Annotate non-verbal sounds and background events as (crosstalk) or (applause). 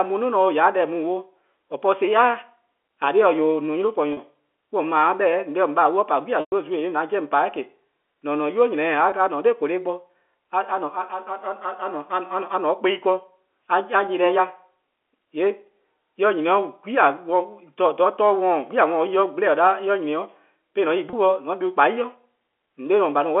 mu 'nior 'o :ya 'de deh :daa 'o :or po-a son+ yai'-dih, :eh :korn dhih-eh :on no 'nynor :korn :nyor, on-: mor-: a 'beh-dih-' :mor :on 'de-: :on :baa'-: 'gwie' dholo-' zuee :yee' :an yor-eh :on pa :ke, :mor-: :an-a' :nynuu:-nynor:-kpao+-: a :ne 'de 'konao (hesitation) a :ne 'o kpei' ken, :a 'ye-dih ya, :yee' :mor ti nyni 'on 'gwie: yluh bo 'do :dha 'gwie::we-eh-: 'dekorn: glu-we-eh-: en 'yi-a :gble-dih: 'da :mor eh 'yi 'o nyni 'da 'de 'jeh :an 'yi 'gbu bo :an bla-uh kpaa'+ worn 'i, :on 'be'i-: :on :baa' 'i-: